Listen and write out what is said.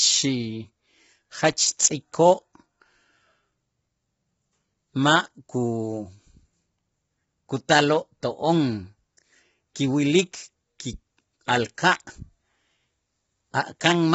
jach tz'iikoo' ma' ku- kutaloo' to'on kiwilik ki'alka' a' kan